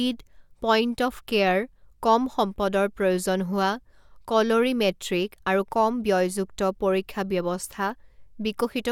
point of care, কম সম্পদৰ প্ৰয়োজন হোৱা, ক লোৰিমেট্ৰিক আৰু কম ব্যয়যুক্ত পৰীক্ষা ব্যৱস্থা বিকশিত